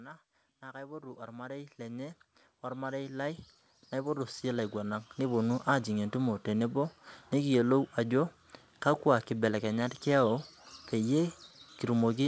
naa kaipotu ormarei lenye oormare lai naipotu sii laiguanak ,nikiponu ajing entumo tenebo nikiyiolou kakwa kibelekenyat kiyau peyie kitum